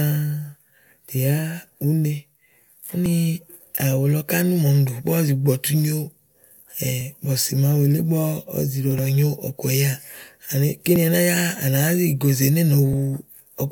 tè yá úni, úni àwù lɔ ká úni ɖí màa ɔmi ɖò ígbɔ ɔwɔ zì gbùgbɔ̀ tu nyo bɔ̀sì màawu èle, ígbɔ ɔwɔ zì ɖɔ̀ɖɔ̀ nyo ɔ̀kùɛ̀yɛ, àɖe kíni ɛnɛ́ yá à nàá zi gòozèe ni é nòo wu ɔku